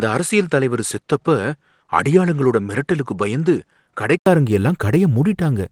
அரசியல் தலைவரு செத்தப்ப, அடியாளுங்களோட மிரட்டலுக்கு பயந்து கடைக்காரங்க எல்லாரும் கடைய மூடிட்டாங்க.